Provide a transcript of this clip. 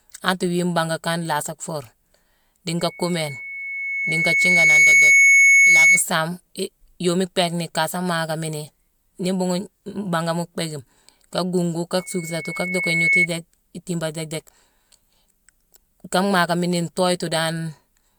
antere wii mbanga kane nlaasa fur dii nka kuuméne, dii ka thiiganane déck- déck, ila fuu saame; i-yooma ibhéckni kaasa maaka miini ni mbhuughune mbangama mbhéékime ka guungu, ka suusétu, ka dhocka ignootu déck itiibane déck- déck. Ka mhaakamini ntoyitu dan,